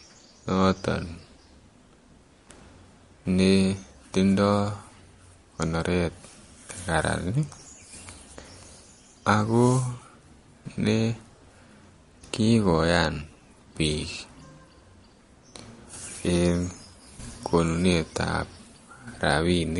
noton ne tindo konoret ne Karan ii ako ne kigoyan biik en konunetab rabinik